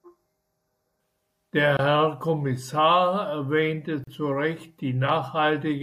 Der Herr Kommissar erwähnte zurecht die nachhaltige